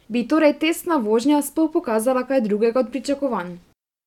Bi torej testna vožnja sploh pokazala kaj drugega od pričakovanj?